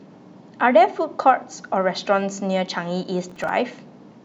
are there food courts or restaurants near Changi East Drive